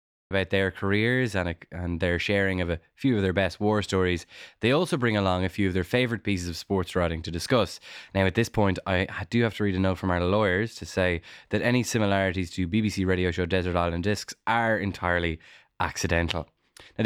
about their careers and, a, and their sharing of a few of their best war stories, they also bring along a few of their favourite pieces of sports writing to discuss. Now, at this point, I do have to read a note from our lawyers to say that any similarities to BBC radio show Desert Island Discs are entirely accidental. Now,